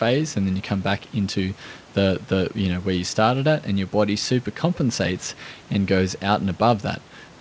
phase and then you come back into the the you know where you started at and your body super compensates and goes out and above that